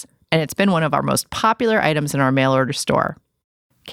and it's been one of our most popular items in our mail order store.